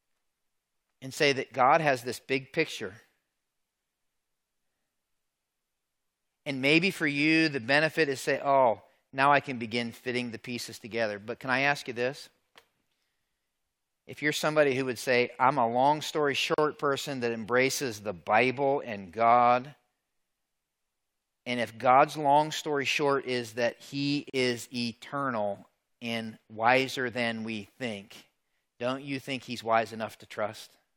and say that God has this big picture. And maybe for you, the benefit is say, oh, now I can begin fitting the pieces together. But can I ask you this? If you're somebody who would say, I'm a long story short person that embraces the Bible and God, and if God's long story short is that he is eternal and wiser than we think, don't you think he's wise enough to trust?